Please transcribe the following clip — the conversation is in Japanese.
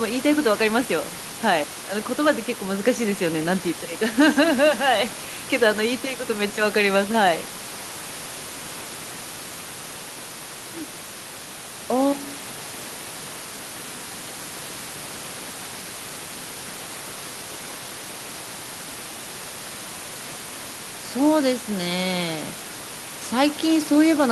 も言いたいことわかりますよ。はい。あの、言葉って結構難しいですよね。なんて言ったらいいか。はい。けど、あの、言いたいことめっちゃわかります。はい。お、そうですね。最近そういえば